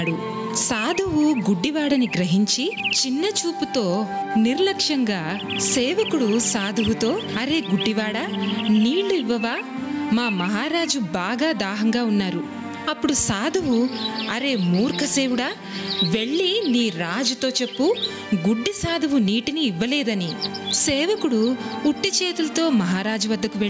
సాధువు గుడ్డివాడని గ్రహించి చిన్న చూపుతో నిర్లక్ష్యంగా సేవకుడు సాధువుతో అరే గుడ్డివాడా నీళ్లు ఇవ్వవా మా మహారాజు బాగా దాహంగా ఉన్నారు అప్పుడు సాధువు అరే మూర్ఖసేవుడా వెళ్ళి నీ రాజుతో చెప్పు గుడ్డి సాధువు నీటిని ఇవ్వలేదని సేవకుడు ఉట్టి చేతులతో మహారాజు వద్దకు